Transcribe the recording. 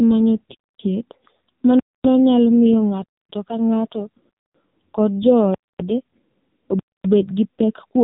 manyo thieth, mano nyalo miyo ng’ato ka ng’ato kod joode obed gi pek kuom